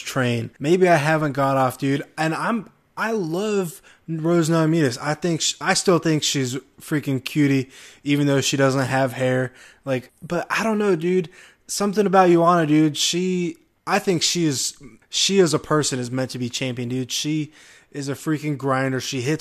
train. Maybe I haven't got off, dude. And I'm I love Rose Namajunas. I think she, I still think she's freaking cutie, even though she doesn't have hair. Like, but I don't know, dude. Something about Joanna, dude. She, I think she is she as a person is meant to be champion, dude. She is a freaking grinder. She hits